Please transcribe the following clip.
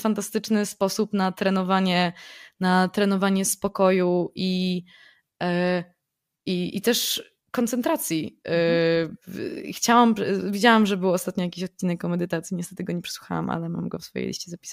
fantastyczny sposób na trenowanie, na trenowanie spokoju i, e, i, i też koncentracji. E, mhm. Chciałam, e, widziałam, że był ostatnio jakiś odcinek o medytacji, niestety go nie przesłuchałam, ale mam go w swojej liście zapisanych.